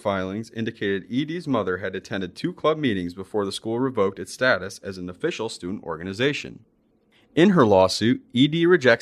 filings indicated ED's mother had attended two club meetings before the school revoked its status as an official student organization. In her lawsuit, Edie rejects